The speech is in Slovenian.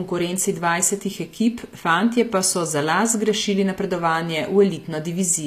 konkurenci dvajsetih ekip, fantje pa so za las zgrešili napredovanje v elitno divizijo.